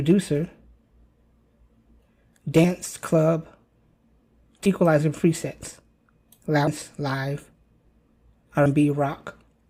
reducer, dance, club, equalizer presets. Loudness, live, R&B, rock.